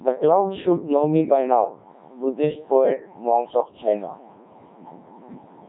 "The clouds should know me by now: Buddhist poet monks of China.